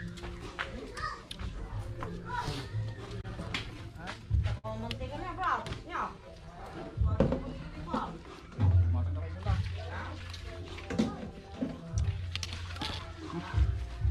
Ako, munti ka na, bro. Nyo.